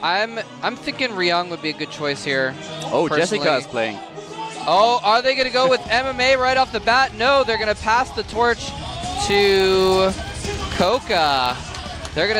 I'm I'm thinking Ryong would be a good choice here. Oh, Jessica is playing. Oh, are they going to go with MMA right off the bat? No, they're going to pass the torch to Coca. They're going